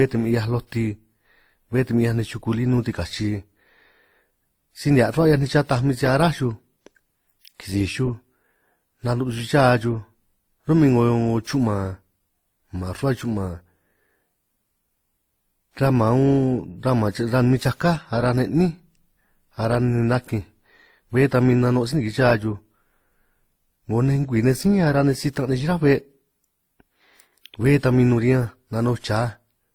ta min 'hiaj loti bé ta min 'hiaj nej chuku lí nun tikachi si nihia' ruhuáj min si 'hiaj nej chataj si aráj xuj, kisij chuj nanun' xuj si cha xuj ru'min 'ngo chu'man man rruhua chu'man, sa man unn sa man riñan numin chakáj ara nej 'nín araj nej nakinj bé ta min si nano' si nikí cha xuj, 'ngo nej ngwii nej sínj ara nej si-tan' nej chirá' be', bé ta nun riñanj nano' chaj.